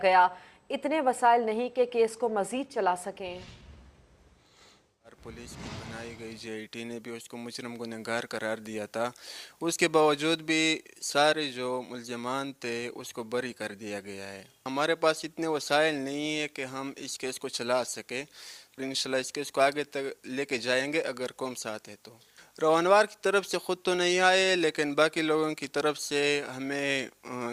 गया इतने वसाइल नहीं कि केस को मजीद चला सकें पुलिस की बनाई गई जेआईटी ने भी उसको मुजरम गुनहगार करार दिया था उसके बावजूद भी सारे जो मुलजमान थे उसको बरी कर दिया गया है हमारे पास इतने वसाइल नहीं है कि हम इस केस को चला सके इन इस केस को आगे तक लेके जाएंगे अगर कौम साथ है तो रवानवार की तरफ से ख़ुद तो नहीं आए लेकिन बाकी लोगों की तरफ से हमें